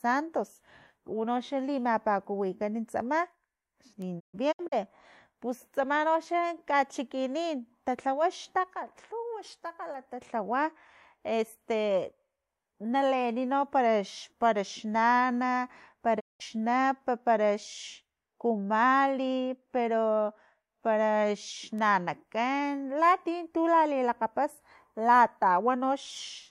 santos unoxa limapakuwikan tsama xli noviembre pus tsama noxa kachikinin tawa xtakgal lhuwa xtakgal tatalhawa este naleni no parax parax nana, parax nap, parax kumali pero parax nanakan, latia tu lalilakgapas latawa nox